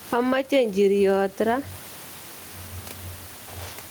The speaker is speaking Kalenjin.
Amoche njir'yot ra